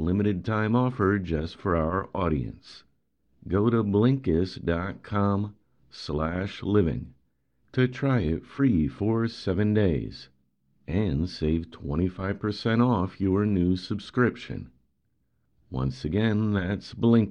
limited time offer just for our audience. Go to blinkist.com slash living to try it free for seven days and save 25% off your new subscription. Once again, that's